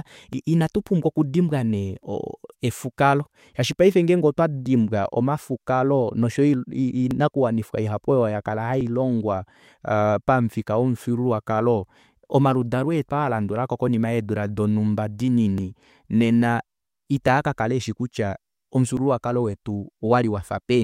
ina tupumbwa okudimbwa nee o- o efukalo shaashi paife ngenge otwadimbwa omafukalo noshoyo oinakuwanifwa ihapu oyo yakala hailongwa aa pamufika womufyuululwakalo omaludalo eetu aalandulako konima yeedula donumba dinini nena itaakakala eshi kutya omufyuululwakalo wetu owali wafa peni